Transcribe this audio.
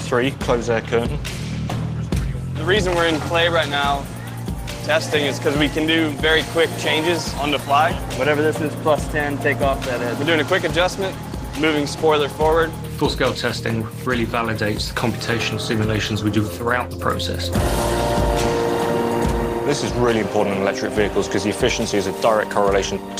three, close air curtain. The reason we're in play right now testing is because we can do very quick changes on the fly. Whatever this is, plus 10, take off that edge. We're doing a quick adjustment, moving spoiler forward. Full-scale testing really validates the computational simulations we do throughout the process. This is really important in electric vehicles because the efficiency is a direct correlation to